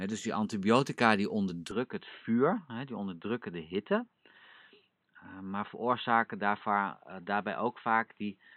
dus die antibiotica die onderdrukken het vuur, die onderdrukken de hitte. Ehm, maar veroorzaken eh, daarbij ook vaak die